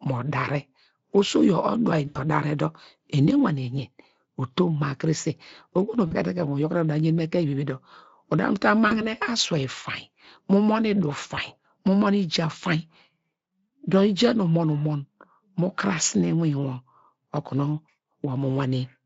mo dar`e, oso yor odua eni odare dor eni yor ewane yeny, utom ma krese, oho nu uvekete ekeiny wor uta te mu ekeiny vivi dor udamn ta awei fainy, udu fainy mu mon ija fainy, dor ija nu umon umon mu krasine okunu wor mu wane